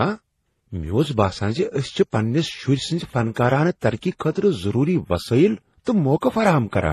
مےٚ اوس باسان ز أسۍ چھ پننس شرۍ سٕنزۍ فنکارانہٕ ترقی خٲطرٕ ضروری وسٲیل تہٕ موقعہٕ فراہم کران۔